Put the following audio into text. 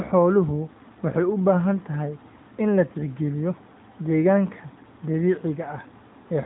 xooluhu waxay u baahan tahay in la tixgeliyo deegaanka dabiiciga ah ee